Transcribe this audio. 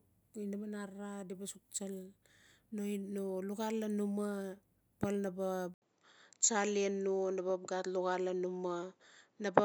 inaman arara tsal no luxal lan umaa pal naba tsalen no na baa xapxat luxal lan umaa na baa